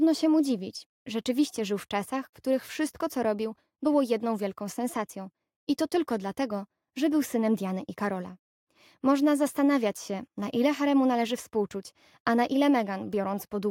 się mu dziwić. Rzeczywiście żył w czasach, w których wszystko, co robił, było jedną wielką sensacją. I to tylko dlatego, że był synem Diany i Karola. Można zastanawiać się, na ile Haremu należy współczuć, a na ile Meghan, biorąc pod